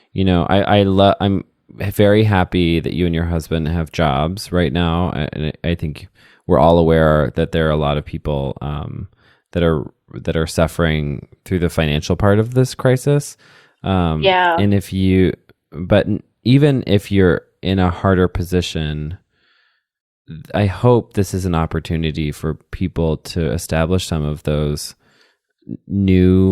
you know, I I love I'm very happy that you and your husband have jobs right now, and I, think we're all aware that there are a lot of people um, that are that are suffering through the financial part of this crisis. Um, yeah, and if you, but even if you're in a harder position, I hope this is an opportunity for people to establish some of those new